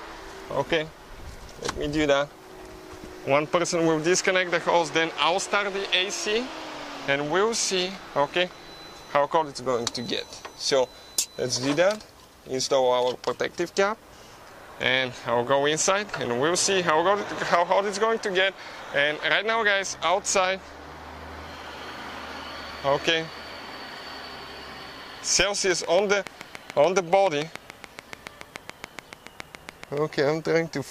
Okay, let me do that. One person will disconnect the hose, then I'll start the AC and we'll see, okay, how cold it's going to get. So let's do that, install our protective cap and I'll go inside and we'll see how, cold, how hot it's going to get. And right now guys, outside, okay, Celsius on the, on the body Okay, I'm trying to